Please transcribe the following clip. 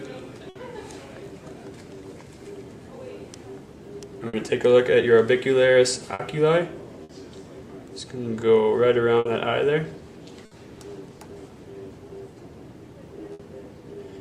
And we're going to take a look at your orbicularis oculi. Just going to go right around that eye there.